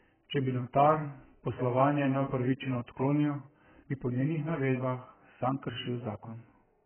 Če bi notar poslovanje neupravičeno odklonil, bi po njenih navedbah sam kršil zakon.